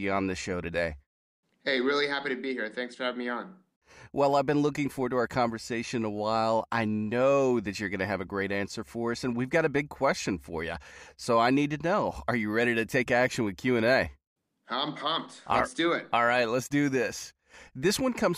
you on the show today. Hey, really happy to be here. Thanks for having me on. Well, I've been looking forward to our conversation a while. I know that you're going to have a great answer for us, and we've got a big question for you. So I need to know: Are you ready to take action with Q and A? I'm pumped. All let's do it. All right, let's do this. This one comes